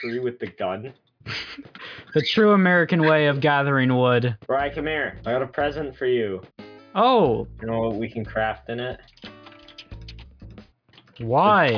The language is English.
tree with the gun? the true American way of gathering wood. Right, come here. I got a present for you. Oh. You know what we can craft in it? Why?